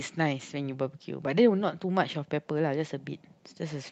is nice when you barbecue but then not too much of pepper lah just a bit just a